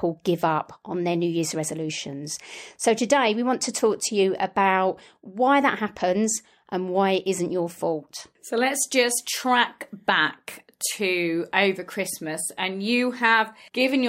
give up on their New Year's resolutions. So today we want to talk to you about why that happens and why it isn't your fault. So let's just track back to over Christmas, and you have given